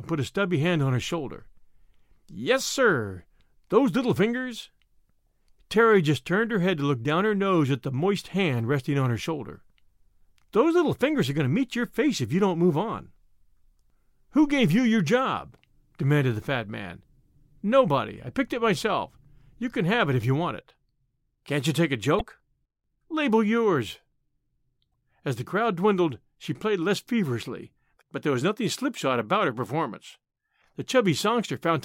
and put a stubby hand on her shoulder. Yes, sir. Those little fingers. Terry just turned her head to look down her nose at the moist hand resting on her shoulder. Those little fingers are going to meet your face if you don't move on. Who gave you your job? demanded the fat man. Nobody. I picked it myself. You can have it if you want it. Can't you take a joke? Label yours. As the crowd dwindled, she played less feverishly, but there was nothing slipshod about her performance. The chubby songster found